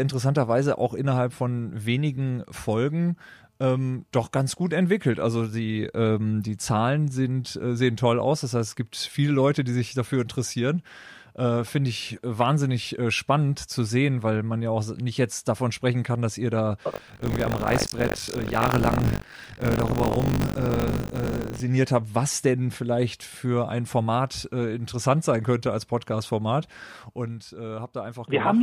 interessanterweise auch innerhalb von wenigen Folgen ähm, doch ganz gut entwickelt. Also die, ähm, die Zahlen sind, äh, sehen toll aus. Das heißt, es gibt viele Leute, die sich dafür interessieren. Äh, Finde ich wahnsinnig äh, spannend zu sehen, weil man ja auch nicht jetzt davon sprechen kann, dass ihr da irgendwie am Reißbrett äh, jahrelang äh, darüber rum äh, äh, sinniert habt, was denn vielleicht für ein Format äh, interessant sein könnte als Podcast-Format. Und äh, habt da einfach. Wir gemacht, haben